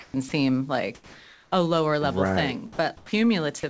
can seem like a lower level right. thing, but cumulatively